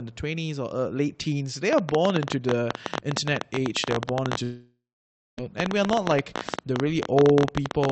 the 20s or uh, late teens they are born into the internet age they're born into so, and we are not like the really old people